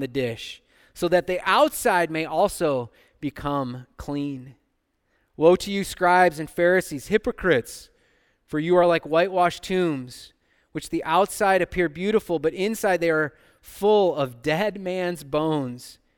the dish, so that the outside may also become clean. Woe to you, scribes and Pharisees, hypocrites, for you are like whitewashed tombs, which the outside appear beautiful, but inside they are full of dead man's bones